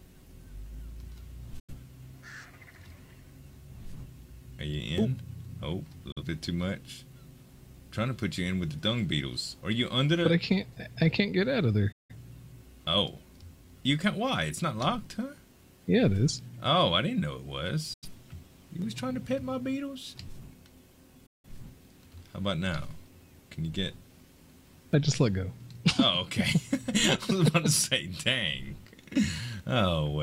Are you in? Oop. Oh, a little bit too much trying to put you in with the dung beetles. Are you under the? But I can't. I can't get out of there. Oh, you can't. Why? It's not locked, huh? Yeah, it is. Oh, I didn't know it was. You was trying to pet my beetles. How about now? Can you get? I just let go. oh, okay. I was about to say, dang. Oh